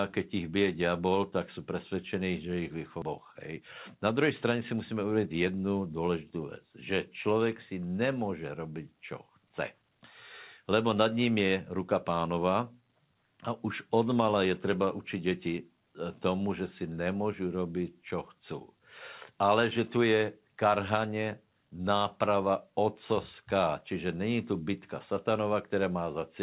keď jich bije diabol, tak jsou přesvědčeni, že jich vychovává Boh. Hej. Na druhé straně si musíme uvědomit jednu důležitou věc, že člověk si nemůže robit, čo chce. Lebo nad ním je ruka pánova, a už odmala je třeba učit děti, tomu, že si nemůžu robit, čo chci. Ale že tu je karhaně náprava otcovská, čiže není tu bitka satanova, která má za